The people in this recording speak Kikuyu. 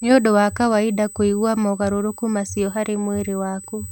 Nĩ ũndũ wa kawainda kũigua mogarũrũku macio harĩ mwĩrĩ waku.